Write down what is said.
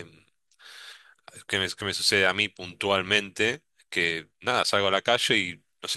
¿qué me, qué me sucede a mí puntualmente? Que nada, salgo a la calle y, no sé,